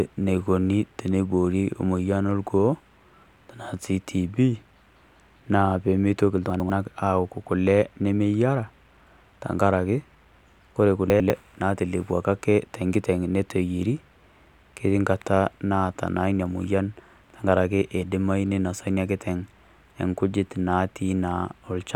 neikuni teneiboori moyia olgoo naji TB, naa pemeitoki iltung'ana aok kule nemeyiera, tenkarake, ore kule ake naatelepuoki ake tenkiteng' neitu eyierri, keti nkata naata naa ina tenkarake eidimayu neinosa ina kiteng enkujit natii naa